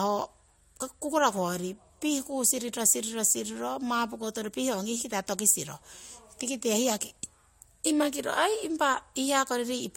ho kukuraku hoyori pih siriro pih ong ihkita tokisiro. tikite hiyaki imakiro aii impa iihaa aii rii'